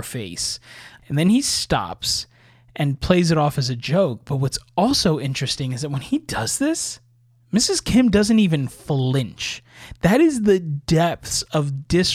face. And then he stops and plays it off as a joke. But what's also interesting is that when he does this, Mrs. Kim doesn't even flinch. That is the depths of